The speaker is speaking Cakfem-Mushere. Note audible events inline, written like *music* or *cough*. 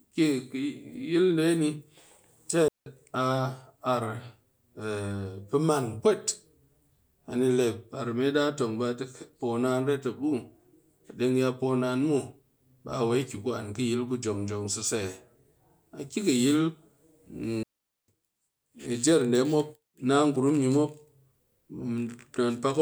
kɨ kɨ yilnde tet a arr pɨ man pweet. ani le par mee ɗaa tong poo naan ret a buu, pwet deng a poo naan muw ba wee ɗɨ kɨ ku an kɨ yil ku jong-jong sese aa a ƙɨ kee yil *hesitation* nijar nɗee mop kɨ naa ngurum ni mop, pak mop a